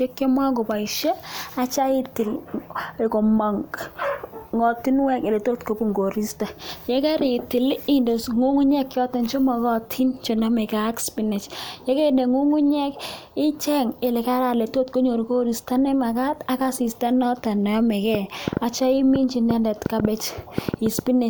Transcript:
chemakopoishe atyo itil komang kotinwek ole tot kobun koristo, ye karitil inde ngungunyek choto chemakatin chenomekei ak spinach, ye kainde ngungunyek icheng ole karan ole tot konyor koristo nemakat ak asista noto neyamekei atyo iminchi inendet kabech, ispinach.